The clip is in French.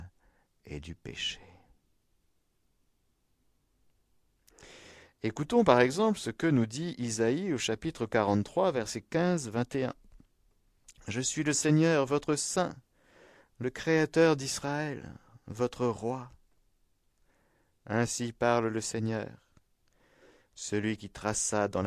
et du péché. Écoutons par exemple ce que nous dit Isaïe au chapitre 43, verset 15, 21 je suis le Seigneur, votre Saint, le Créateur d'Israël, votre Roi. Ainsi parle le Seigneur, celui qui traça dans